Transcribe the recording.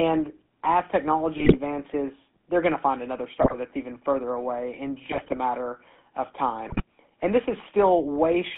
And as technology advances, they're going to find another star that's even further away in just a matter of time. And this is still way